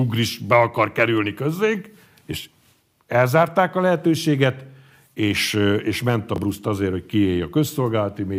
bugris be akar kerülni közzénk, és elzárták a lehetőséget, és, és ment a bruszt azért, hogy kiélj a közszolgálati